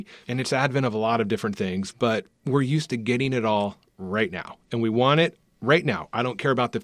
and it's advent of a lot of different things, but we're used to getting it all right now. And we want it right now. I don't care about the